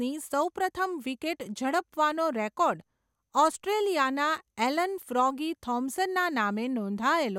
સૌપ્રથમ વિકેટ ઝડપવાનો રેકોર્ડ, ઓસ્ટ્રેલિયાના એલન ફ્રોગી થોમ્સનના નામે નોંધાયલો